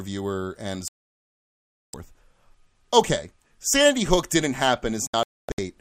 interviewer and forth. Okay, Sandy Hook didn't happen is not a debate.